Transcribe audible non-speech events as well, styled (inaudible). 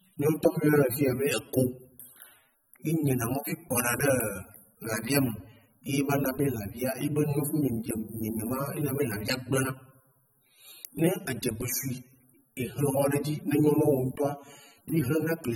míoŋtɔ mí yɔnɛ le fia be eko. E nye na ŋɔ̃vi kɔna ɖe (hesitation) lãvia me, eba na be lãvia, ebe nu do nye m- nyem nyem nyema e na be lãvia gble na. Ne edze gbe sui, ehlɔ wo ɖe dzi no nyɔ woŋtɔa, mí ɣlena